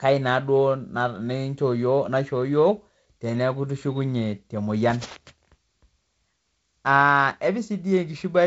enkai na duo nikinchoo naishoo yook teneaku itishukunye te mpyian. Epik sii dii enkishui